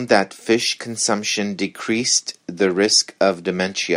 that fish consumption decreased the risk of dementia.